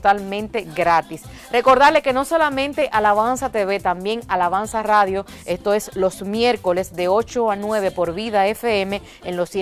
totalmente gratis. Recordarle que no solamente Alabanza TV, también Alabanza Radio, esto es los miércoles de 8 a 9 por Vida FM en los